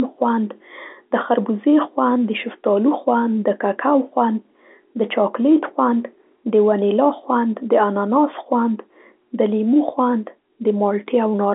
خوند، د خربوزې خوند، د شفتالو خوند، د ککو خوند، د چاکلېت خوند، د ونېلا خوند، د انانس خوند، د لیمو خوند، د مالټې او